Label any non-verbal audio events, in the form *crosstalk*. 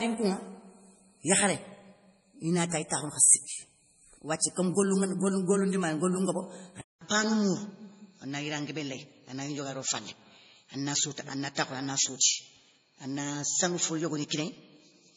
kouŋa, yakharé inati tay takhounou khassou siki, wathie kom goulou *hesitation* ndima gna golou ngobo, ana pane mourou, ana yiran nguébé léy, ana gnidioga ro falé, ana soti ana takhoundi ana soti, ana sangue foyoogoni kinéy